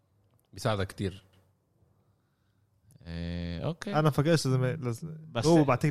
بيساعدك كتير إيه اوكي انا فكرت لازم بس هو بعطيك